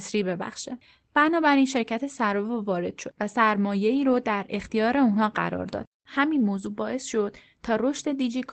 ببخشه. بنابراین شرکت سرو وارد شد و سرمایه ای رو در اختیار اونها قرار داد. همین موضوع باعث شد تا رشد